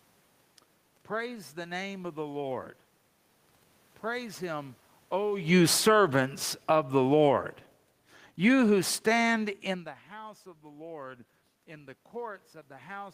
Praise the name of the Lord. Praise him, O you servants of the Lord. You who stand in the house of the Lord, in the courts of the house